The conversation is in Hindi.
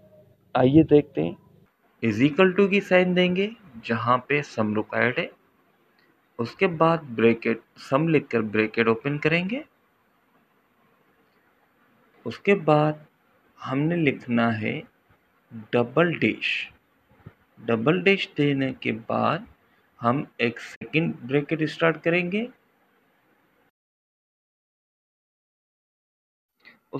आइए देखते हैं इजिकल टू की साइन देंगे जहाँ पे सम रुकायट है उसके बाद ब्रेकेट सम लिखकर ब्रेकेट ओपन करेंगे उसके बाद हमने लिखना है डबल डैश डबल डैश देने के बाद हम एक सेकंड ब्रैकेट स्टार्ट करेंगे